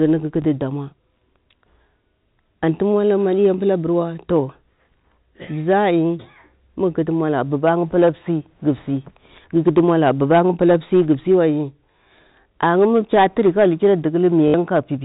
mzirni ƙa ƙatu damau antu maula madiyan pila abur to zaiyi mag ƙatu maula babar'ya pula siyi gah siyi gukutu maula buba'ya pila msi gah msi a'ya mu mehi aturi kara likira duƙal miya'ya kara pipi